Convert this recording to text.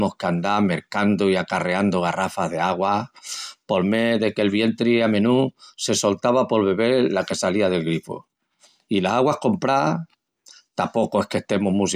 qu’andal mercandu i acarreandu garrafas d’agua pol mé de que’l vientri a menú se soltava pol bebel la que salía del grifu, i las aguas comprás tapucu es que estemus mu